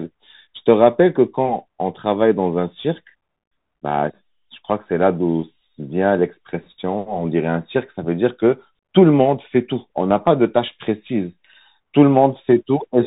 Je te rappelle que quand on travaille dans un cirque, bah, c- je crois que c'est là d'où s- vient l'expression, on dirait un cirque, ça veut dire que tout le monde fait tout. On n'a pas de tâche précise. Tout le monde fait tout. Et